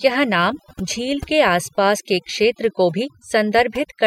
यह नाम झील के आसपास के क्षेत्र को भी संदर्भित